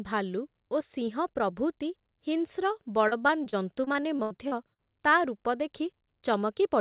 ଭାଲୁ ଓ ସିଂହ ପ୍ରଭୁତି ହିଂସ୍ର, ବଳ୍‌ବାନ ଜନ୍ତୁମାନେ ମଧ୍ୟ, ତା’ ରୂପ ଦେଖି ଚମକି